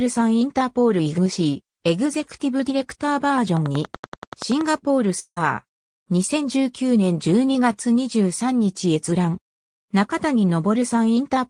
さんインターポールイグシー、エグゼクティブディレクターバージョン2、シンガポールスター、2019年12月23日閲覧。中谷昇さんインター